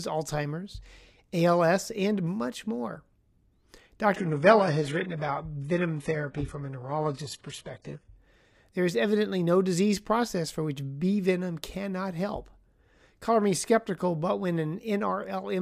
Alzheimer's, ALS, and much more. Dr. Novella has written about venom therapy from a neurologist's perspective. There is evidently no disease process for which bee venom cannot help. Color me skeptical, but when an NRLM